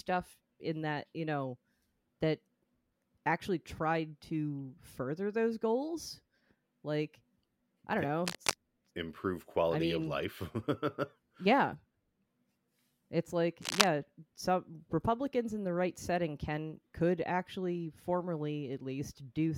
stuff in that you know that actually tried to further those goals like i don't know it's, improve quality I mean, of life yeah it's like yeah some republicans in the right setting can could actually formally at least do